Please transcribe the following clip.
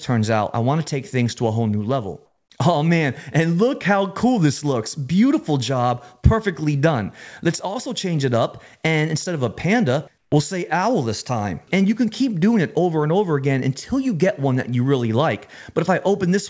turns out, I wanna take things to a whole new level. Oh man, and look how cool this looks. Beautiful job, perfectly done. Let's also change it up, and instead of a panda, We'll say owl this time. And you can keep doing it over and over again until you get one that you really like. But if I open this